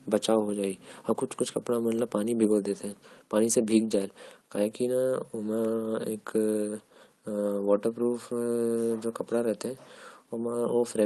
नो भीगे काबर की जो वॉटरप्रूफ कपड़ा रहीथे। ओ